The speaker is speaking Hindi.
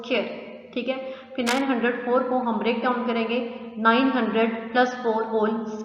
स्केयर ठीक है फिर नाइन हंड्रेड फोर को हम ब्रेक डाउन करेंगे nine hundred plus four whole